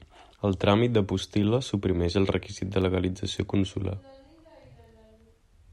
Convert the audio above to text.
El tràmit de postil·la suprimeix el requisit de legalització consular.